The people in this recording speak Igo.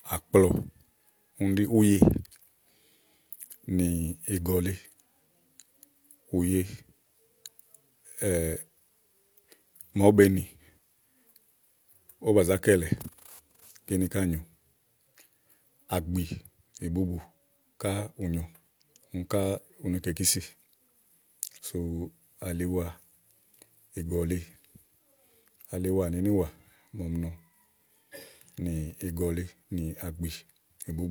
à kplɔɔ̀ úni ɖí úye nì ìgɔ̀liùye màa ówó bèé ni, ówó bà zá kɛ̀lɛ̀. kíni ká nyòo àgbììbubù úni ká ù nyo úni ká u ne kè ìkísì sú aliwa ìgɔ̀li aliwa àni ínìwà màa ɔmi nɔ nì ìgɔ̀li nì àgbì ìbubù